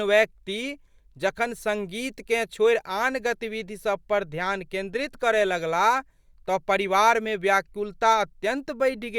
व्यक्ति जखन सङ्गीतकेँ छोड़ि आन गतिविधि सब पर ध्यान केन्द्रित करय लगलाह तँ परिवारमे व्याकुलता अत्यन्त बढ़ि